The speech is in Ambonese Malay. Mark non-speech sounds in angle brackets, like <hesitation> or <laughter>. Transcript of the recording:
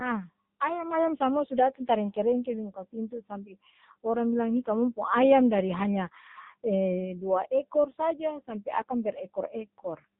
haa ayam-ayam samua su datang tarengke-rengke di muka pintu tu sampe, orang bilang hi kamong pung ayam dari hanya <hesitation> dua ekor saja sampe akang ber ekor-ekor